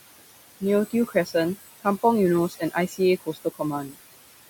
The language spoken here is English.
Neo Tiew Crescent Kampong Eunos and I C A Coastal Command